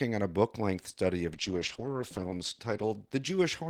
on a book length study of Jewish horror films titled The Jewish